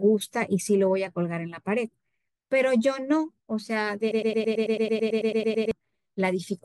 gusta y sí lo voy a colgar en la pared, pero yo no, o sea, de, la